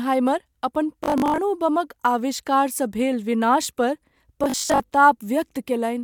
Oppenheimer अपन परमाणु बमक आविष्कारसँ भेल विनाश पर पश्चाताप व्यक्त कयलनि।